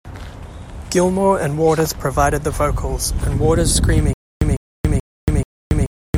Gilmour and Waters provided the vocals, and Waters' screaming